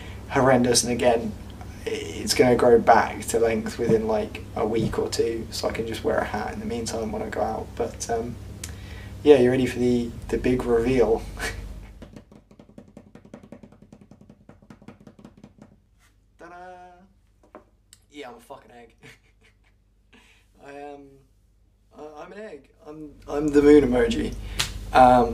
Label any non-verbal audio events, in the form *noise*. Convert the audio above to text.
horrendous. And again, it's going to grow back to length within like a week or two, so I can just wear a hat in the meantime when I go out. But um, yeah, you ready for the, the big reveal? *laughs* Ta-da! Yeah, I'm a fucking egg. *laughs* I am. Um, I'm an egg. I'm I'm the moon emoji. Um,